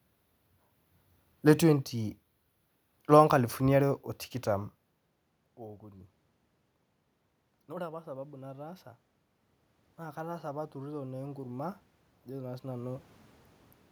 loo nkaalufuni are o tikitam oo okuni, naa ore apa sababu nataasa naa kataasa apa aturuto inkurumwa ajo sii nanu